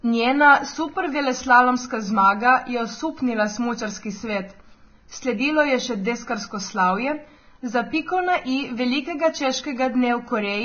Njena superveleslalomska zmaga je osupnila smučarski svet, sledilo je še deskarsko slavje, za piko na i velikega češkega dne v Koreji